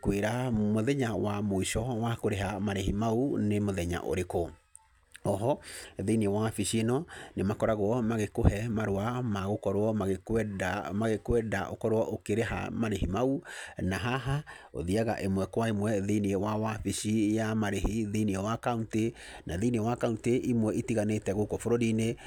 magĩkwĩra mũthenya wa mũico wa kũrĩha marĩhi mau nĩ mũthenya ũrĩkũ. Oho thĩ-inĩ wa wabici ĩno nĩ makoragwo magĩkũhe marũa ma gũkorwo magĩkwenda ũkorwo ũkĩrĩha marĩhi mau, na haha ũthiaga ĩmwe kwa ĩmwe thĩ-inĩ wa wabici ya marĩhi thĩ-inĩ wa kaũntĩ, na thĩ-inĩ wa kaũntĩ imwe itiganĩte gũkũ bũrũri-inĩ